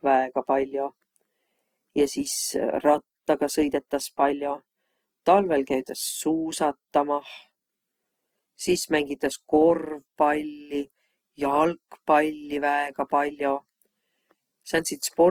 väega pall'o. Ja sis rattagaq sõidõtas pall'o. Talvõl käüdäs suusatamah. Sis mängitäs korvpalli, jalgpalli väega pall'o. Sääntsit